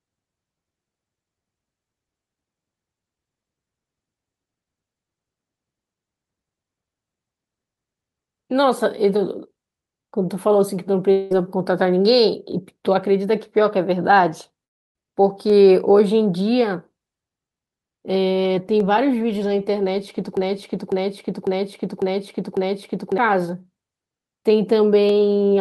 Nossa, e tu- quando tu falou assim que tu não precisa contratar ninguém, e tu acredita que pior que é verdade? Porque hoje em dia é, tem vários vídeos na internet que tu casa. Tem também,